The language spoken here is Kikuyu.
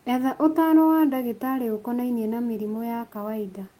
Etha ũtaaro wa ndagĩtarĩ ũkonainie na mĩrimũ ya kawainda.